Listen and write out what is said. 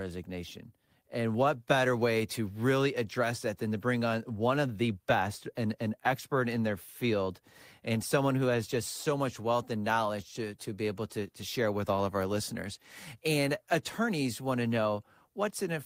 resignation. And what better way to really address that than to bring on one of the best, an, an expert in their field, and someone who has just so much wealth and knowledge to, to be able to, to share with all of our listeners? And attorneys want to know what's in it